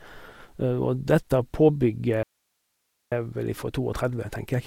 Og dette påbygget, er vel ifra to og tredve, tenker jeg.